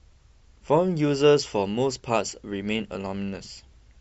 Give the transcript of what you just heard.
forum users for most parts remain anonymous